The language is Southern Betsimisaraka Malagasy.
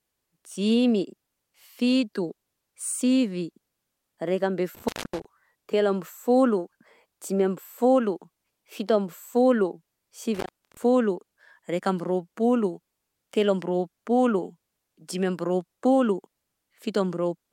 dimy, fito, sivy, raika amby telo amby folo, dimy amby folo, fito amby folo, sivy folo, raika amby rôpolo, telo amby rôpolo, dimy amby rôpolo, fito amby